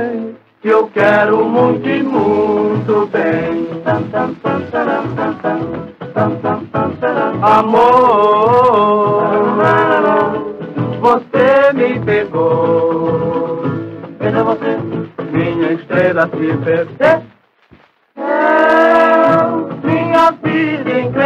que eu quero muito e muito. Amor, você me pegou. Veja você, minha estrela se perdeu. Eu, minha vida